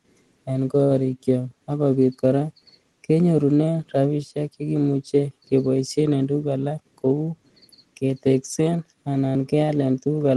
en korikyok ak kopit kora kenyorune rapisiek chekimuche keboisien en tuguk alak kou keteksen anan kealen tuguk